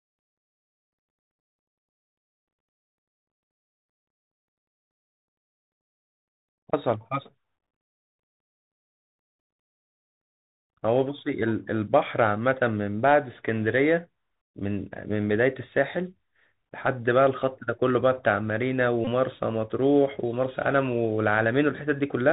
حصل حصل هو بصي ال- البحر عامة من بعد اسكندرية من من بداية الساحل لحد بقى الخط ده كله بقى بتاع مارينا ومرسى مطروح ومرسى علم والعلمين والحتت دي كلها